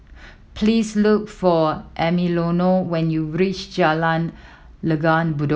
please look for Emiliano when you reach Jalan Langgar Bedok